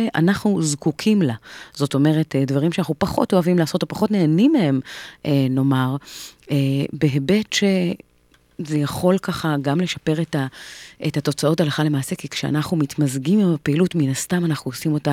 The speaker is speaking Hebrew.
שאנחנו זקוקים לה? זאת אומרת, אה, דברים שאנחנו פחות... פחות אוהבים לעשות, או פחות נהנים מהם, אה, נאמר, אה, בהיבט ש... זה יכול ככה גם לשפר את, ה, את התוצאות הלכה למעשה, כי כשאנחנו מתמזגים עם הפעילות, מן הסתם אנחנו עושים אותה